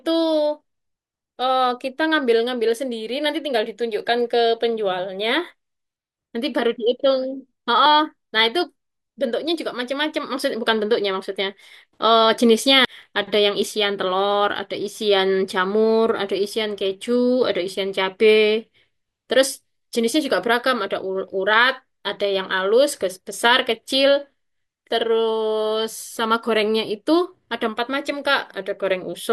itu eh, kita ngambil-ngambil sendiri, nanti tinggal ditunjukkan ke penjualnya, nanti baru dihitung. Oh, oh. Nah itu bentuknya juga macam-macam, maksud bukan bentuknya maksudnya, Eh, jenisnya. Ada yang isian telur, ada isian jamur, ada isian keju, ada isian cabe. Terus jenisnya juga beragam, ada u- urat, ada yang halus, ges- besar, kecil. Terus sama gorengnya itu ada empat macam, Kak. Ada goreng